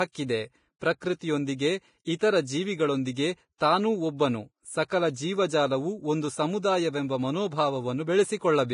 ಹಕ್ಕಿದೆ, ಪ್ರಕೃತಿಯೊಂದಿಗೆ ಇತರ ಜೀವಿಗಳೊಂದಿಗೆ ತಾನೂ ಒಬ್ಬನು, ಸಕಲ ಜೀವಜಾಲವು ಒಂದು ಸಮುದಾಯವೆಂಬ ಮನೋಭಾವವನ್ನು ಬೆಳೆಸಿಕೊಳ್ಳಬೇಕು.